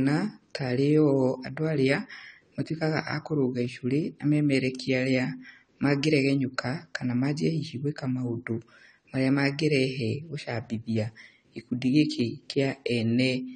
tarĩo o andũ arĩa, matuĩkaga a kũrũnga icũrĩ amemerekia arĩa mangĩregenyũka, kana manjie hihi gwĩka maũndũ marĩa mangĩrehe gũcambithia gĩkundi gĩkĩ kĩa ene